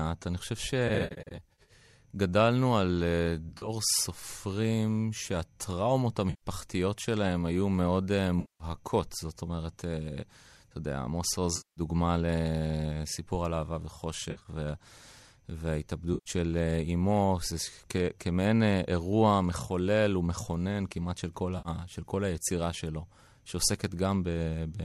מעט. אני חושב ש... גדלנו על אה, דור סופרים שהטראומות המשפחתיות שלהם היו מאוד אה, מובהקות. זאת אומרת, אה, אתה יודע, עמוס עוז כדוגמה לסיפור על אהבה וחושך ו... וההתאבדות של אימו, זה כמעין אירוע מחולל ומכונן כמעט של כל, ה... של כל היצירה שלו, שעוסקת גם